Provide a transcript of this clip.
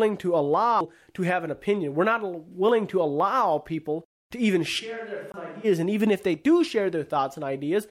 willing to allow people to have an opinion. We're not willing to allow people to even share their thoughts and ideas. And even if they do share their thoughts and ideas,